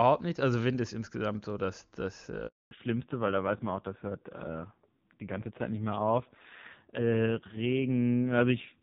überhaupt nicht. Also Wind ist insgesamt so das, das äh, Schlimmste, weil da weiß man auch, das hört äh, die ganze Zeit nicht mehr auf. Äh, Regen, also ich